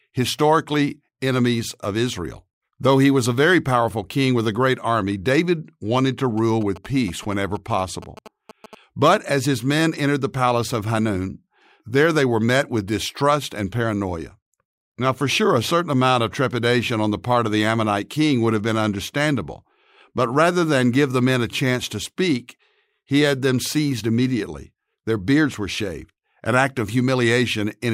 historically enemies of Israel. Though he was a very powerful king with a great army, David wanted to rule with peace whenever possible. But as his men entered the palace of Hanun, there they were met with distrust and paranoia. Now, for sure, a certain amount of trepidation on the part of the Ammonite king would have been understandable, but rather than give the men a chance to speak, he had them seized immediately. Their beards were shaved, an act of humiliation in